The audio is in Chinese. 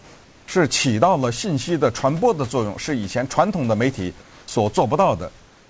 是起到了信息的传播的作用，是以前传统的媒体所做不到的，